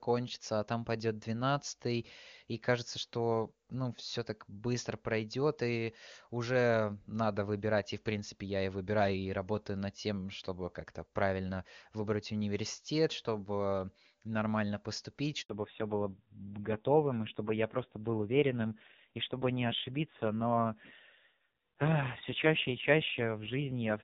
закончится, а там пойдет 12, и кажется, что ну, все так быстро пройдет, и уже надо выбирать, и, в принципе, я и выбираю, и работаю над тем, чтобы как-то правильно выбрать университет, чтобы нормально поступить, чтобы все было готовым, и чтобы я просто был уверенным, и чтобы не ошибиться, но все чаще и чаще в жизни я в